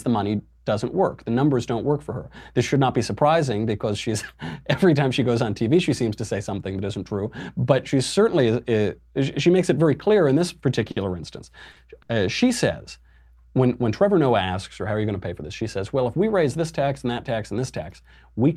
the money doesn't work. The numbers don't work for her. This should not be surprising because she's every time she goes on TV, she seems to say something that isn't true. But she certainly is, is, she makes it very clear in this particular instance. Uh, she says. When, when Trevor Noah asks her, How are you going to pay for this? She says, Well, if we raise this tax and that tax and this tax, we